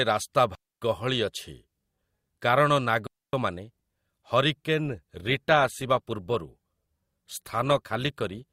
ରାସ୍ତା ଗହଳି ଅଛି, କାରଣ ନାଗରିକମାନେ ହରିକେନ୍ 'ରୀଟା' ଆସିବା ପୂର୍ବରୁ ସ୍ଥାନ ଖାଲି କରି